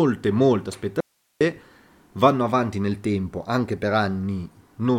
Molte, molte aspettative vanno avanti nel tempo anche per anni non